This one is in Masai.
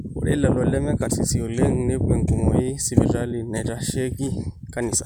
ore lelo lemekarsisi oleng nepuo enkumoi sipitalini naaitasheiki kanisa